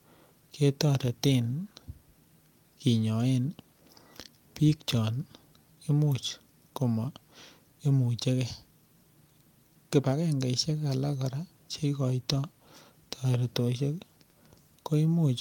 chetoretin konyonei biik cho imuuch komaimuchei kipakengeishek alak kora cheikoitoi toretoshek ko imuch